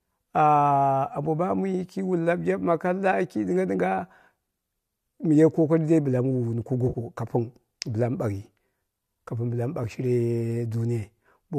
ambo maama yi ah wun lab jaɓɨma kalla anya ki ɗɨnga ɗɨnga mɨ ye kokari dai bɨla mɨ wi wuni ko goko kapin bɨlam ɓawi kapin mɨ bagh shire duniyar